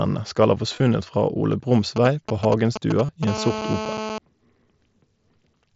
skal ha forsvunnet fra Ole Brumsvei på Haugenstua i en sort Opel.